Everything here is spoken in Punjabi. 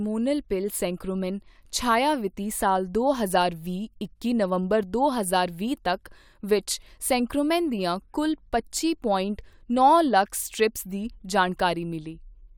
ਹਾਰਮੋਨਲ ਪਿਲ ਸੈਂਚ੍ਰੋਮੈਨ ਛਾਇਆ ਵਿੱਤੀ ਸਾਲ ਦੋ ਹਜ਼ਾਰ ਵੀਹ ਇੱਕੀ ਨਵੰਬਰ ਦੋ ਹਜ਼ਾਰ ਵੀਹ ਤੱਕ ਵਿੱਚ ਸੈਂਚ੍ਰੋਮੈਨ ਦੀਆਂ ਕੁੱਲ ਪੱਚੀ ਪੋਇੰਟ ਨੌਂ ਲੱਖ ਸਟ੍ਰਿਪਜ਼ ਦੀ ਜਾਣਕਾਰੀ ਮਿਲੀ।